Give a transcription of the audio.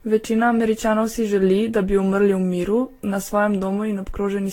Večina Američanov si želi, da bi umrli v miru, na svojem domu in obkroženi